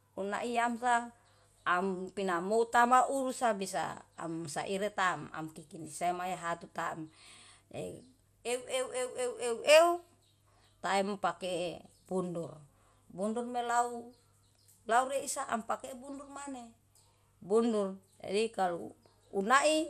Una iyamsa ampinamu tama ursa bisa amsaire tam amkikini semaya hatu taem. Euw euw euw euw euw euw, taem pake bundur. Bundur melaw larei saam pake bundur mane, bundur jadi kalu unai